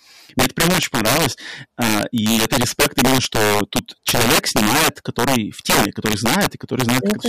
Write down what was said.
Мне это прямо очень понравилось. А, и это респект именно, что тут человек снимает, который в теме, который знает, и который знает, ну, как